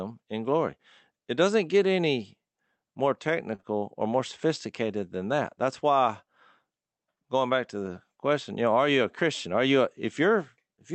him in glory. It doesn't get any more technical or more sophisticated than that. That's why going back to the question, you know, are you a Christian? Are you a, if you're if you